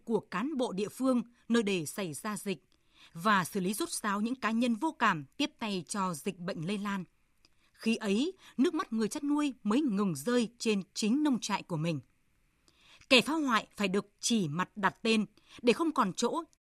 của cán bộ địa phương nơi để xảy ra dịch và xử lý rút ráo những cá nhân vô cảm tiếp tay cho dịch bệnh lây lan – khi ấy, nước mắt người chăn nuôi mới ngừng rơi trên chính nông trại của mình. Kẻ phá hoại phải được chỉ mặt đặt tên để không còn chỗ cho